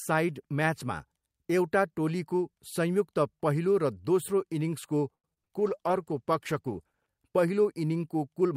side म्याचमा, एउटा टोलीको संयुक्त पहिलो र दोस्रो इनिङ्सको कुल अर्को पक्षको पहिलो इनिङको